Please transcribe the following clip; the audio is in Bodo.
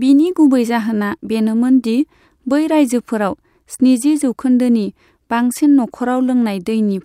बिनि गुबै जाहोना बेनोमोन दि बै रायजोफोराव स्निजि जौखोन्दोनि बांसिन न'खराव लोंनाय दैनि